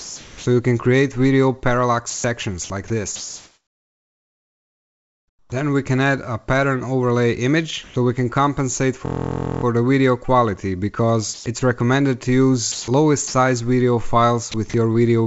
you can create video parallax sections like this. Then we can add a pattern overlay image so we can compensate for the video quality because it's recommended to use lowest size video files with your video